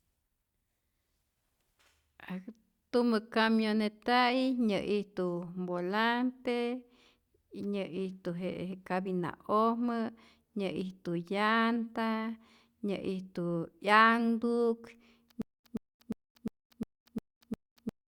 Tumä camioneta'i nyä'ijtu volante, nyä'ijtu je cabina'ojmä, nyä'ijtu llanta, nyä'ijtu 'yanhtuk,